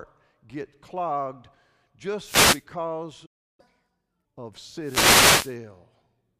get clogged just because of sitting still.